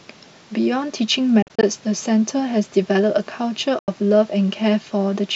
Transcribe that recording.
beyond teaching methods the centre has developed a culture of love and care for the